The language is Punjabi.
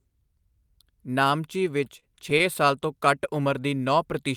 ਨਾਮਚੀ ਵਿੱਚ, ਛੇ ਸਾਲ ਤੋਂ ਘੱਟ ਉਮਰ ਦੀ ਨੌਂ ਪ੍ਰਤੀਸ਼ਤ